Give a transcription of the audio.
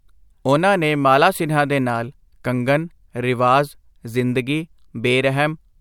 ਉਨ੍ਹਾਂ ਨੇ ਮਾਲਾ ਸਿਨਹਾ ਦੇ ਨਾਲ ਕੰਗਨ, ਰਿਵਾਜ਼, ਜਿੰਦਗੀ, ਬੇਰਹਿਮ,